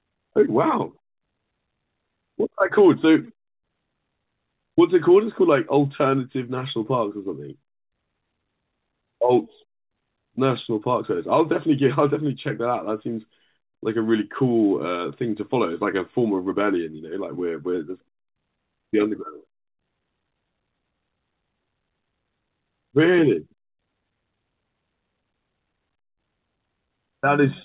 Oh wow. What's that called? So what's it called? It's called like alternative national parks or something. Alt National Park Service. I'll definitely get I'll definitely check that out. That seems like a really cool uh, thing to follow. It's like a form of rebellion, you know, like we're we're this, the underground. Really? That is